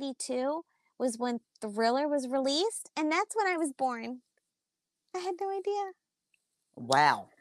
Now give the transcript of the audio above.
was when Thriller was released, and that's when I was born. I had no idea. Wow.